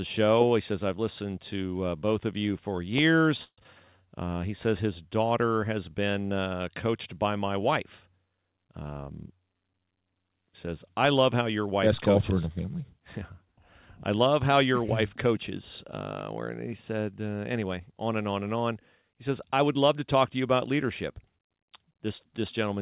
the show. He says, I've listened to uh, both of you for years. Uh, he says his daughter has been uh, coached by my wife. Um, says, "I love how your wife best coaches. golfer in the family." Yeah. I love how your wife coaches. Uh, where he said, uh, anyway, on and on and on. He says, "I would love to talk to you about leadership." This this gentleman